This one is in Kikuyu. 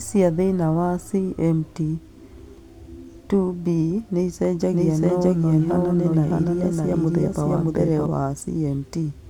cia thĩna wa CMT2B nĩicenjagia no noihanane na irĩa cia mũthemba wa mbere wa CMT